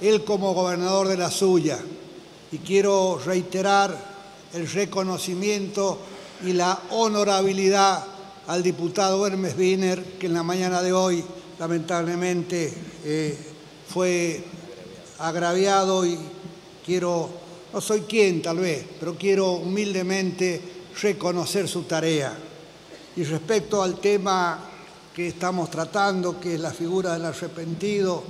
él como gobernador de la suya. Y quiero reiterar el reconocimiento y la honorabilidad al diputado Hermes Wiener, que en la mañana de hoy lamentablemente eh, fue agraviado y quiero no soy quien tal vez, pero quiero humildemente reconocer su tarea. Y respecto al tema que estamos tratando, que es la figura del arrepentido